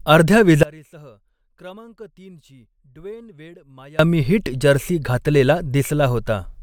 अर्ध्या विजारीसह Miami Heat jersey घातलेला दिसला होता.